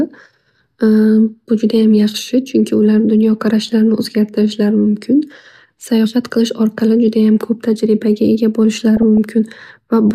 bu judayam yaxshi chunki ular dunyo qarashlarini o'zgartirishlari mumkin. Sayohat qilish orqali juda ham tajribaga ega bo'lishlari mumkin va